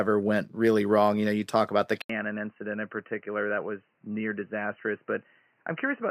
ever went really wrong. You know, you talk about the cannon incident in particular that was near disastrous, but I'm curious about